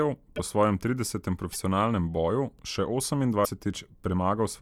v svojem tridesetem profesionalnem boju še osemindvajsetič premagal